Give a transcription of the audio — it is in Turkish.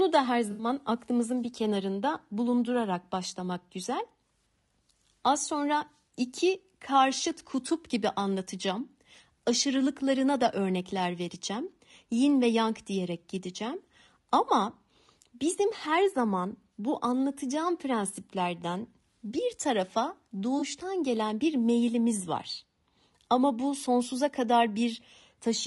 da her zaman aklımızın bir kenarında bulundurarak başlamak güzel. Az sonra iki karşıt kutup gibi anlatacağım. Aşırılıklarına da örnekler vereceğim. Yin ve yang diyerek gideceğim. Ama bizim her zaman bu anlatacağım prensiplerden bir tarafa doğuştan gelen bir meyilimiz var. Ama bu sonsuza kadar bir